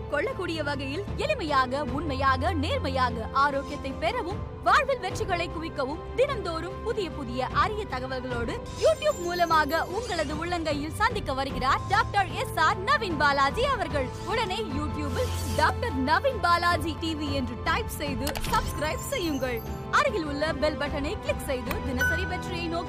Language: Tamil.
கொள்ளக்கூடிய வகையில் எளிமையாக உண்மையாக நேர்மையாக ஆரோக்கியத்தை பெறவும் வாழ்வில் வெற்றிகளை குவிக்கவும் தினந்தோறும் புதிய புதிய அரிய தகவல்களோடு யூடியூப் மூலமாக உங்களது உள்ளங்கையில் சந்திக்க வருகிறார் doctor S R Naveen Balaji அவர்கள் உடனே யூடியூபில் டாக்டர் நவீன் பாலாஜி டிவி என்று டைப் செய்து சப்ஸ்கிரைப் செய்யுங்கள் அருகில் உள்ள பெல் பட்டனை கிளிக் செய்து தினசரி வெற்றியை நோக்கி